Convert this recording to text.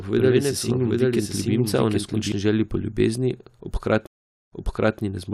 Prvenec so napovedali s singlom Vikend ljubimca o neskončni žeji po ljubezni ob hkratni